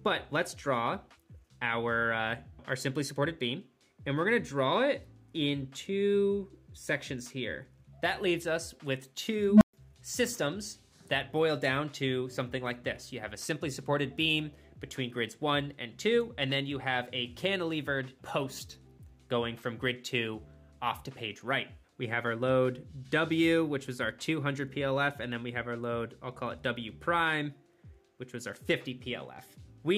But let's draw our, uh, our simply supported beam and we're gonna draw it in two sections here. That leaves us with two systems that boil down to something like this. You have a simply supported beam between grids one and two, and then you have a cantilevered post going from grid two off to page right we have our load W, which was our 200 PLF, and then we have our load, I'll call it W prime, which was our 50 PLF. We